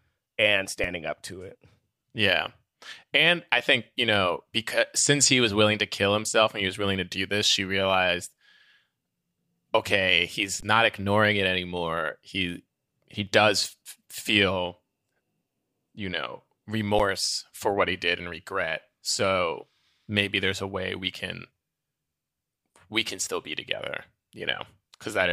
and standing up to it. Yeah. And I think, you know, because since he was willing to kill himself and he was willing to do this, she realized okay, he's not ignoring it anymore. He he does f- feel you know, remorse for what he did and regret. So maybe there's a way we can we can still be together, you know, cuz that